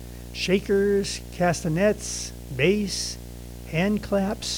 shakers, castanets, bass, hand claps,